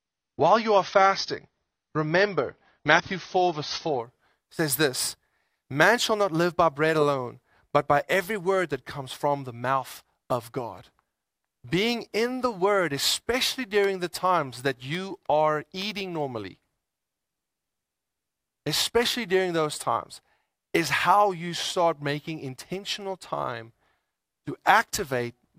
While you are fasting, remember Matthew 4, verse 4 says this Man shall not live by bread alone, but by every word that comes from the mouth of God. Being in the word, especially during the times that you are eating normally, especially during those times, is how you start making intentional time to activate